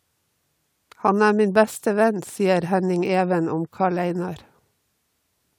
- Han er min beste venn, sier Henning-Even om Karl-Einar.